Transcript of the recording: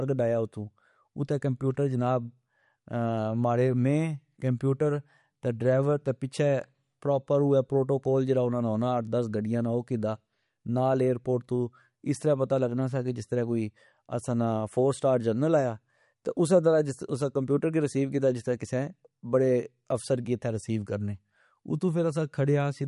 کڈایا اتھو۔ اتھہ کمپیوٹر جنا ب ماڑے میں کمپیوٹر ،تہ ڈرائور تہ پچھہ پرپر اوہہ پروٹوکول جیڑا ہونا اٹھ دس گڈیا نا او کندا نال ایئر پورٹ تو اسرہ پتا لگنا سا کہ جسترہ کوئی اسا نا فور سٹار جرنل آیا ،تہ اسہ ترہ کمپیوٹر کی رسیو کیتا جسرہ کسہ بڑے افسر کی اتھہ رسیو کرنے اتھو فر اسا کھڑیا